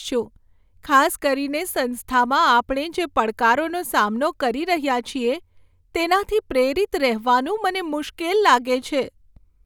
છું, ખાસ કરીને સંસ્થામાં આપણે જે પડકારોનો સામનો કરી રહ્યા છીએ, તેનાથી પ્રેરિત રહેવાનું મને મુશ્કેલ લાગે છે.